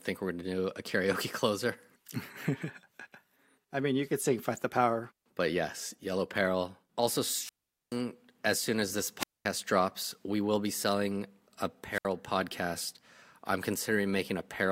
think we're going to do a karaoke closer. I mean, you could sing Fight the Power. But yes, Yellow Peril. Also, starting as soon as this podcast drops, we will be selling a Peril podcast. I'm considering making a Peril